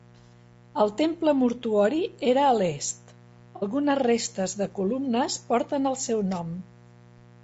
El temple mortuori era a l'est; algunes restes de columnes porten el seu nom.